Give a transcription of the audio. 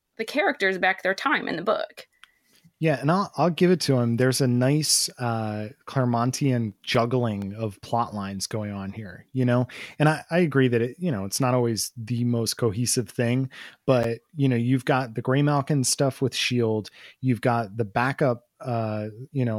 the characters back their time in the book yeah, and I'll, I'll give it to him. There's a nice uh, Claremontian juggling of plot lines going on here, you know? And I, I agree that it, you know, it's not always the most cohesive thing, but, you know, you've got the Graymalkin stuff with S.H.I.E.L.D., you've got the backup uh, you know,